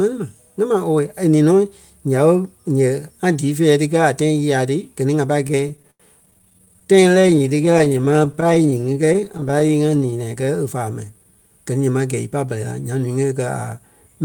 mɛni ma ńyɛɛ mai owei e ní nɔ nyaa ɓé ǹyɛɛ ŋá díi feerɛ ti kɛ́ a tãi nyii a ti gɛ ni ŋá pâi gɛ́i. Tãi ŋá lɛ́ɛ nyiti kɛi la ǹyɛɛ pâi í nyiŋi kɛ ŋa pai líi ŋá ninai kɛ́ e fáa ma. Gɛ ni ǹyɛɛ ma gɛi í pai bɛrɛ la nyaŋ ǹúu ŋí e kɛ̀ a